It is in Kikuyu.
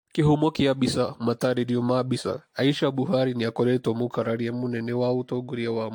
Kĩhumo kĩa mbica, mataarerio ma mbica. Aisha Buhari nĩ akoretwo mũkararia mũnene wa ũtongoria wa